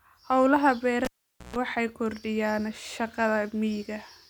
Hawlaha beeralayda waxay kordhiyaan shaqada miyiga.